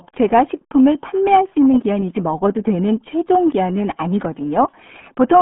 업체가 식품을 판매할 수 있는 기한이지 먹어도 되는 최종 기한은 아니거든요. 보통